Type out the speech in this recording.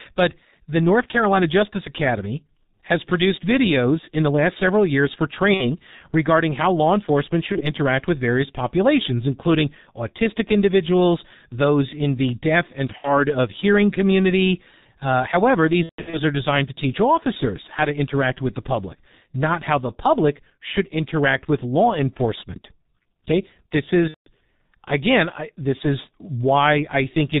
But the North Carolina Justice Academy has produced videos in the last several years for training regarding how law enforcement should interact with various populations, including autistic individuals, those in the deaf and hard of hearing community. Uh, however, these videos are designed to teach officers how to interact with the public, not how the public should interact with law enforcement. Okay, this is again, I, this is why I think it